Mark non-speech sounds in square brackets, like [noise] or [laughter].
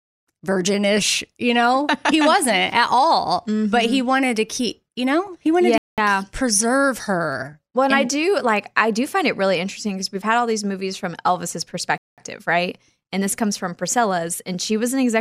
virginish, you know? he [laughs] wasn't at all, mm-hmm. but he mm-hmm. wanted to keep you know, he wanted yeah. to preserve her. Well, and, and I do like I do find it really interesting because we've had all these movies from Elvis's perspective, right? And this comes from Priscilla's, and she was an